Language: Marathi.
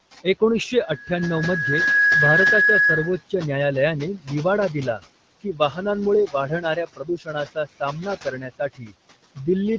एकोणीसशे अठ्ठ्याण्णऊ मध्ये भारताच्या सर्वोच्च न्यायालयाने निवाडा दिला की वाहनांमुळे वाढणाऱ्या प्रदूषणाचा सामना करण्यासाठी दिल्लीतील